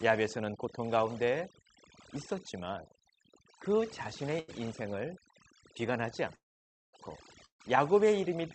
야베스는 고통 가운데 있었지만 그 자신의 인생을 비관하지 않고 야곱의 이름이